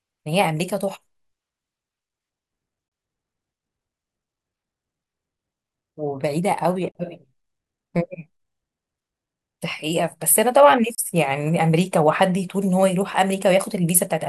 هي امريكا تحفه وبعيده قوي قوي دي حقيقة بس أنا طبعا نفسي يعني أمريكا وحد يطول إن هو يروح أمريكا وياخد الفيزا بتاعت